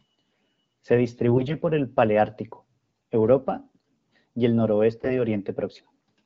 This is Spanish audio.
Se distribuye por el paleártico: Europa y el noroeste de Oriente Próximo.